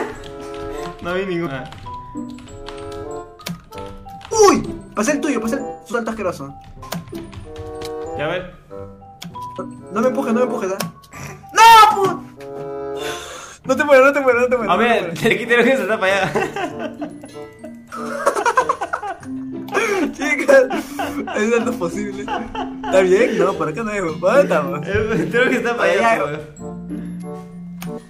no, vi ninguno. Ah. ¡Uy! Pasé el tuyo, pasé el... su salto asqueroso. Ya a ver. No, me empujes, no me empujes, ¿eh? No te mueras, no te mueras, no te mueras. A ver, te, te quité que se para allá. Chicas, es tanto posible. ¿Está bien? No, por acá no hay, weón. ¿Dónde estamos? Eh, que está para allá,